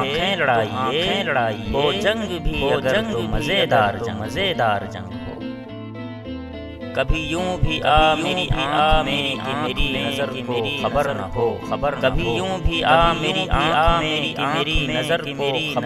तो आंखें लड़ाइए हो जंग भी अगर तो मज़ेदार जंग हो कभी यूं भी आ मेरी आंख में कि मेरी नज़र को खबर न हो कभी यूं भी आ मेरी आँख में कि मेरी